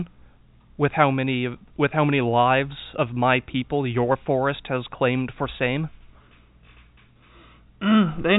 with how many with how many lives of my people your forest has claimed for same? Mm, they